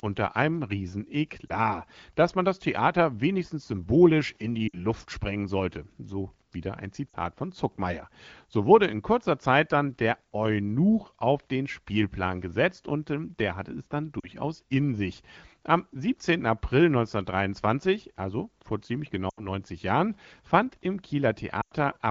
unter einem riesen Eklat, dass man das Theater wenigstens symbolisch in die Luft sprengen sollte. So wieder ein Zitat von Zuckmeier. So wurde in kurzer Zeit dann der Eunuch auf den Spielplan gesetzt und ähm, der hatte es dann durchaus in sich. Am 17. April 1923, also vor ziemlich genau 90 Jahren, fand im Kieler Theater